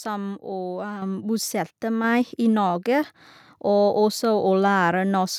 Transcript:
Som å bosette meg i Norge, og også å lære norsk